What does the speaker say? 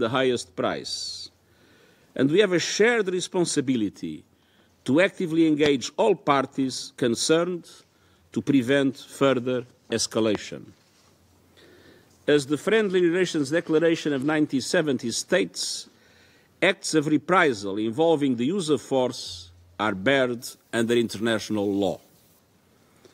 the highest price. And we have a shared responsibility to actively engage all parties concerned to prevent further escalation. As the Friendly Relations Declaration of 1970 states, acts of reprisal involving the use of force are barred under international law